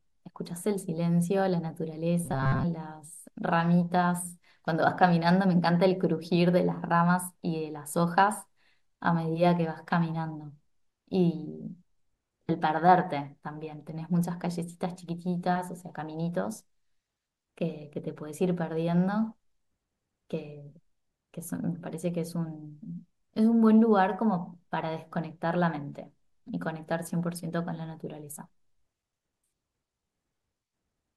escuchas el silencio, la naturaleza, las ramitas. Cuando vas caminando, me encanta el crujir de las ramas y de las hojas a medida que vas caminando. Y el perderte también. Tenés muchas callecitas chiquititas, o sea, caminitos que, que te puedes ir perdiendo, que, que son- me parece que es un, es un buen lugar como para desconectar la mente y conectar cien por ciento con la naturaleza.